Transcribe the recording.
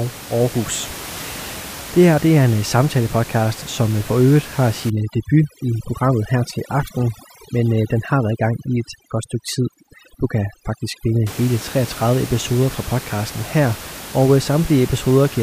Aarhus. Det her det er en øh, samtale podcast, som øh, for øvrigt har sin debut i programmet her til aften men øh, den har været i gang i et godt stykke tid. Du kan faktisk finde hele 33 episoder fra podcasten her, og øh, samtlige episoder giver